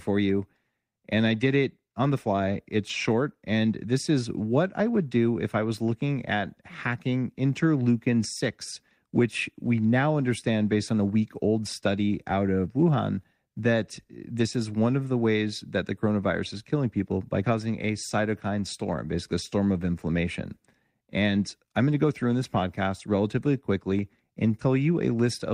for you. And I did it on the fly. It's short. And this is what I would do if I was looking at hacking interleukin 6, which we now understand based on a week old study out of Wuhan that this is one of the ways that the coronavirus is killing people by causing a cytokine storm, basically a storm of inflammation. And I'm going to go through in this podcast relatively quickly and tell you a list of